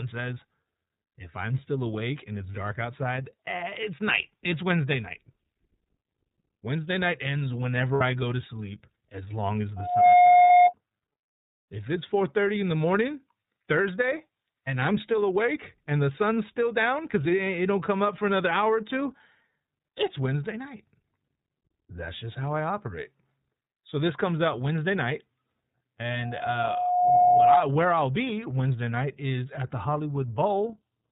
says. If I'm still awake and it's dark outside, eh, it's night. It's Wednesday night. Wednesday night ends whenever I go to sleep, as long as the sun's still down. If it's 4:30 in the morning, Thursday and I'm still awake and the sun's still down because it, it don't come up for another hour or two, it's Wednesday night. That's just how I operate. So this comes out Wednesday night. And uh, what I where I'll be Wednesday night is at the Hollywood Bowl